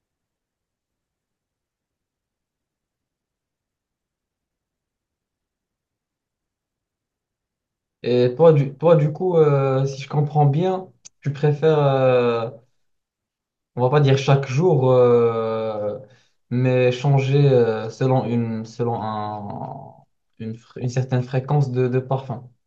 Et toi, du, toi, du coup, euh, si je comprends bien, tu préfères. euh, on va pas dire chaque jour, euh, mais changer euh, selon une, selon un, une, fr- une certaine fréquence de, de parfum.